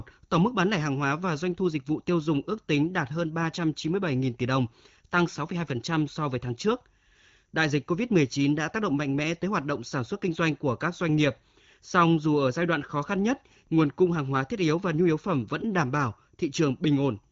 tổng mức bán lẻ hàng hóa và doanh thu dịch vụ tiêu dùng ước tính đạt hơn 397.000 tỷ đồng, tăng 6,2% so với tháng trước. Đại dịch COVID-19 đã tác động mạnh mẽ tới hoạt động sản xuất kinh doanh của các doanh nghiệp. Song dù ở giai đoạn khó khăn nhất, nguồn cung hàng hóa thiết yếu và nhu yếu phẩm vẫn đảm bảo thị trường bình ổn